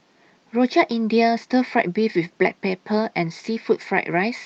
Rojak India Stir Fry Beef with Black Pepper and Seafood Fried Rice